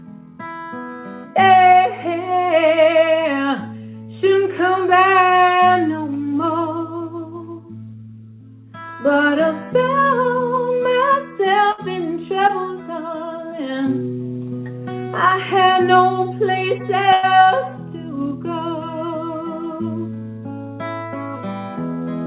I had no place else to go.